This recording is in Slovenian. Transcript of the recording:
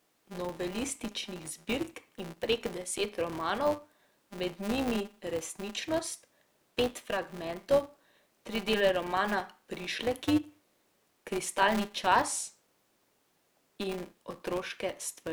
novelističnih zbirk in prek deset romanov, med njimi Resničnost, Pet fragmentov, tri dele romana Prišleki, Kristalni čas in Otroške stvari.